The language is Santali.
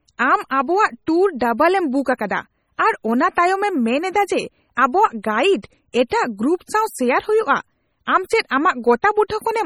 ᱟᱢ ᱟᱵᱚᱣᱟᱜ ᱴᱩᱨ ᱰᱟᱵᱚᱞ ᱮᱢ ᱵᱩᱠ ᱟᱠᱟᱫᱟ ᱟᱨ ᱚᱱᱟ ᱛᱟᱭᱚᱢ ᱮᱢ ᱢᱮᱱ ᱮᱫᱟ ᱡᱮ ᱟᱵᱚᱣᱟᱜ ᱜᱟᱭᱤᱰ ᱮᱴᱟᱜ ᱜᱨᱩᱯ ᱥᱟᱶ ᱥᱮᱭᱟᱨ ᱦᱩᱭᱩᱜᱼᱟ ᱾ ᱟᱢ ᱪᱮᱫ ᱟᱢᱟᱜ ᱜᱚᱴᱟᱵᱩᱴᱟᱹ ᱠᱷᱚᱱ ᱮᱢ